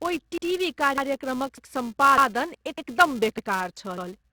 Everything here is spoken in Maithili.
ओहि टीवी कार्यक्रमक सम्पादन एकदम बेकार छल।